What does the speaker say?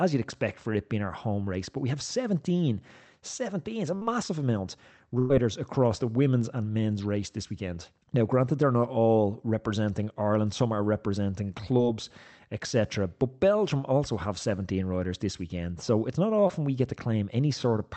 as you'd expect for it being our home race, but we have 17, 17 is a massive amount, riders across the women's and men's race this weekend. Now, granted, they're not all representing Ireland, some are representing clubs, etc. But Belgium also have 17 riders this weekend, so it's not often we get to claim any sort of